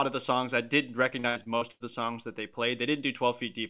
of the songs. I did recognize most of the songs that they played. They didn't do 12 Feet Deep